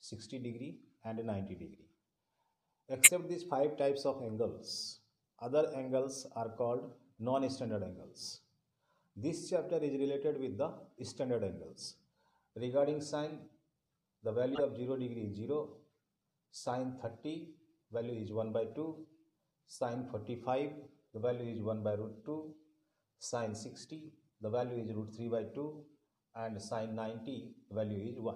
60 degree and 90 degree. Except these five types of angles, other angles are called non-standard angles. This chapter is related with the standard angles. Regarding sine, the value of 0 degree is 0, sine 30 value is 1 by 2, sine 45 the value is 1 by root 2, sine 60 the value is root 3 by 2 and sine 90 the value is 1.